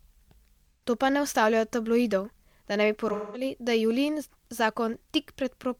To pa ne ustavlja tabloidov, da ne bi poročali, da je Julijin zakon tik pred